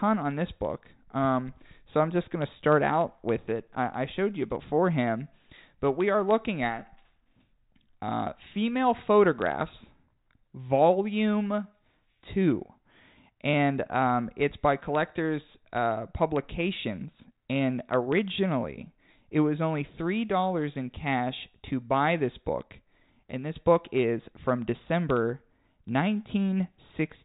ton on this book. Um, so I'm just going to start out with it. I, I showed you beforehand but we are looking at uh, female photographs, volume two. And um, it's by Collectors uh, Publications. And originally, it was only $3 in cash to buy this book. And this book is from December 1968.